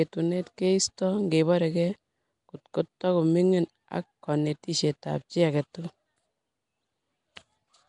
etunet keistoi ngeborye ko tiko mining'in ak kanetishetab chi age tugul.